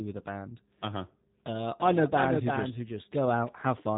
with a band. Uh huh. Uh, I know bands who just go out, have fun,